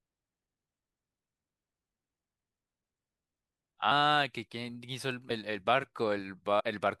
Ah, que quién hizo el, el- el barco, el, ba- el barco